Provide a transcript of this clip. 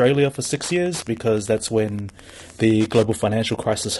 Australia for six years because that's when the global financial crisis